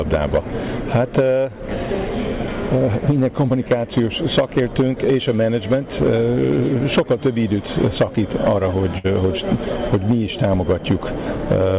kézilabdába. Hát Eh, minden kommunikációs szakértőnk és a menedzsment eh, sokkal több időt szakít arra, hogy, eh, hogy, hogy mi is támogatjuk